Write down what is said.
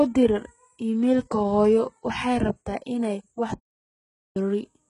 dir iimayl hooyo waxaan rabaa in aan wax bari